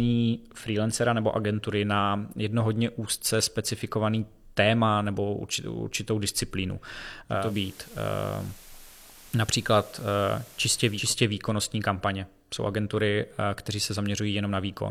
freelancera nebo agentury na jednohodně úzce specifikovaný téma nebo určitou disciplínu. Eh, může to být například čistě výkonnostní kampaně jsou agentury, eh, kteří se zaměřují jenom na výkon.